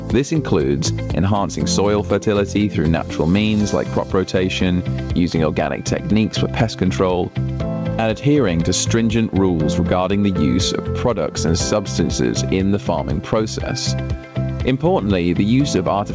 This includes enhancing soil fertility through natural means like crop rotation, using organic techniques for pest control, and adhering to stringent rules regarding the use of products and substances in the farming process. Importantly, the use of artificial